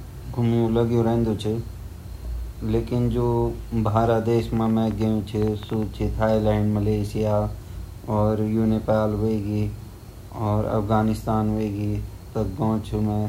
ही घुम्यो अर भारत मा शहर छिन जन मि बम्बई छिन दिल्ली छिन राजस्तान छिन कलकत्ता छिन